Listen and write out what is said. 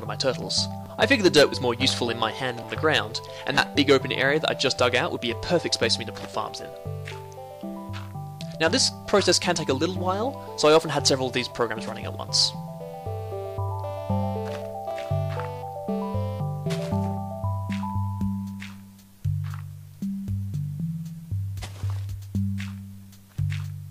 of my turtles. I figured the dirt was more useful in my hand than on the ground, and that big open area that I just dug out would be a perfect space for me to put the farms in. Now this process can take a little while, so I often had several of these programs running at once.